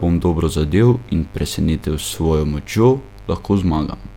bom dobro zadel in presenetil s svojo močjo, lahko zmagam.